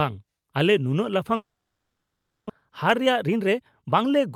ᱵᱟᱝ! ᱟᱞᱮ ᱱᱩᱱᱟᱹᱜ ᱞᱟᱯᱷᱟᱝ ᱦᱟᱨ ᱨᱮᱭᱟᱜ ᱨᱤᱱ ᱨᱮ ᱵᱟᱝ ᱞᱮ